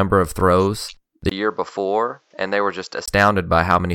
number of throws the year before, and they were just astounded by how many